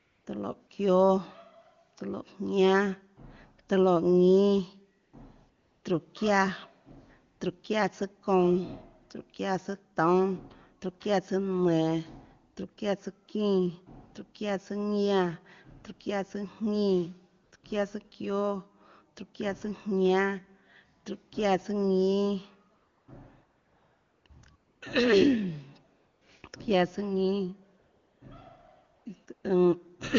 tóå loè çióâ. tóå loè jñánâ. tóå loè ñínâ, tróhå çiáã, tróhå çiáã tsùâ kounã. tróhå çiáã tsùâ toúnâ. tróhå çiáã tsùâ nenå. tróhå çiáã tsùâ çínã, tróhå çiáã tsùâ ñánã, tróhå çiáã tsùâjñínã. tróhå çiáã tsùâ çióâ, tróhå çiáã tsùâ jñánâ. tróhå çiáã tsùâ ñínâ tróhå çiáã tsùâ ñínâ